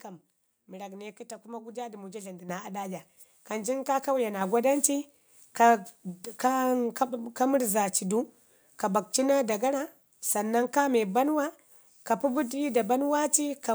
kam mərrak ne kə taa kuma jaa dəmu jaa dlamdu naa adaja. kan cin ka kauya naa gwadak ci ka mərrzacidu, ka baakci naa daagarce sannan kame bannwa ka pii ɓubut ii daa bannwa ci ka